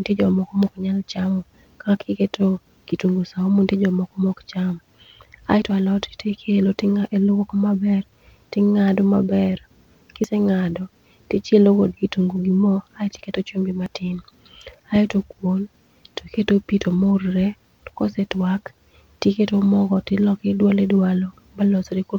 nitiere jok moko ma ok nyal chamo kaka kiketo kitungu saumu nitie jomoko ma ok cham, aeto alot kisekelo iluoko maber tinga'do maber kisenga'do ti ichielo kod kitungu gi mo aeto iketo chumbi matin, aeto kuon iketo pi to murre to kosetwak tiketo mogo tiloko ti idwalo idwalo malosre kuon